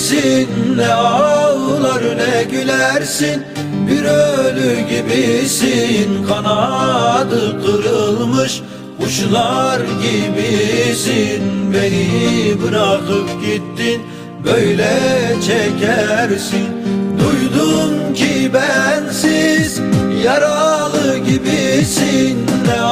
Ne ağlar ne gülersin Bir ölü gibisin Kanadı kırılmış Kuşlar gibisin Beni bırakıp gittin Böyle çekersin Duydum ki bensiz Yaralı